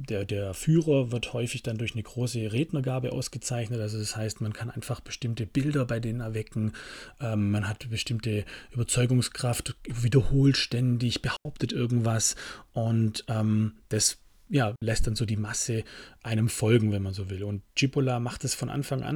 der, der Führer wird häufig dann durch eine große Rednergabe ausgezeichnet. Also das heißt, man kann einfach bestimmte Bilder bei denen erwecken, ähm, man hat bestimmte Überzeugungskraft, wiederholt ständig, behauptet irgendwas und ähm, das ja, lässt dann so die Masse einem folgen, wenn man so will. Und Cipolla macht es von Anfang an.